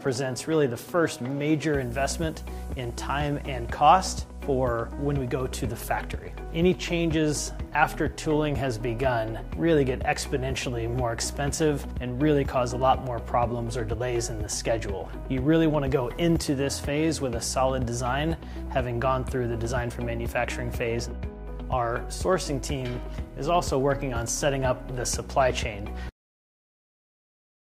represents really the first major investment in time and cost for when we go to the factory. Any changes after tooling has begun really get exponentially more expensive and really cause a lot more problems or delays in the schedule. You really want to go into this phase with a solid design, having gone through the design for manufacturing phase. Our sourcing team is also working on setting up the supply chain.